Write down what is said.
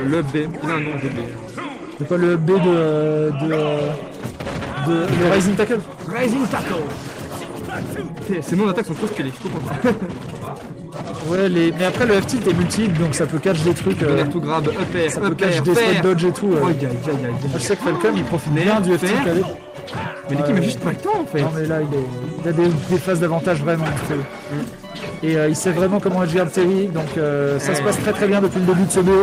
le, B. Il a un nom, j'ai oublié. C'est pas le B de. de. de. le Rising Tackle Rising Tackle eh, Ces noms d'attaque sont trop est je pour moi. Ouais, les... mais après le F-tilt est multiple donc ça peut catch des trucs. Euh, tout grab, air ça peut catch des spot dodge et tout. Oh, je sais que Falcon il profite bien du f mais l'équipe a juste pas le temps en fait. Non mais là il, est, il a des, phases d'avantage vraiment. Et euh, il sait vraiment comment agir le Terry, donc euh, ça se passe très très bien depuis le début de ce duo.